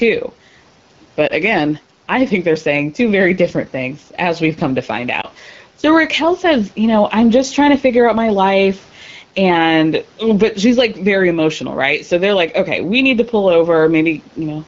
too. But again, I think they're saying two very different things, as we've come to find out. So Raquel says, you know, I'm just trying to figure out my life. And, but she's like very emotional, right? So they're like, okay, we need to pull over, maybe, you know,